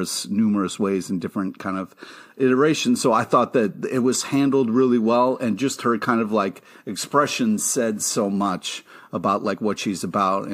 numerous ways in different kind of iterations. So I thought that it was handled really well, and just her kind of like expression said so much about like what she's about